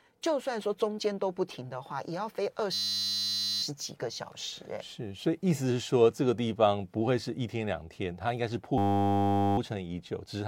就算说中间都不停的话，也要飞二十几个小时。哎，是，所以意思是说，这个地方不会是一天两天，它应该是铺陈已久，只是